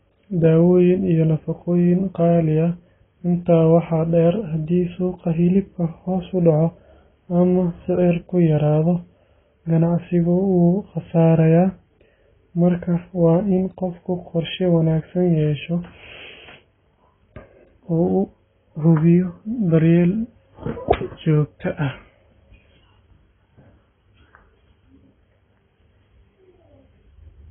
daawooyin iyo nafaqooyin qaali ah. Intaa waxaa dheer, haddii suuqa hilibka hoos u dhaco ama sicirku yaraado, ganacsigu wuu khasaarayaa. Marka, waa in qofku qorshe wanaagsan yeesho oo uu hubiyo daryeel joogto ah.